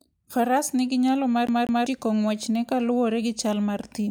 Faras nigi nyalo mar chiko ng'wechne kaluwore gi chal mar thim.